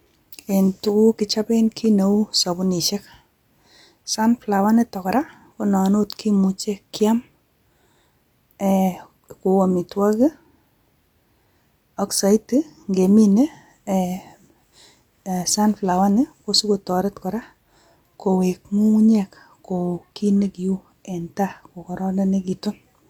kichopen kiit neu sabunisiek. Sunflower initok kora , konan ot kimuche kiam kou, omitwogik, ak soiti ngemine sunflower initok kokikotoret kowek ng'ung'unyek kowek kokororonekitun kou kiit nekiu en tai.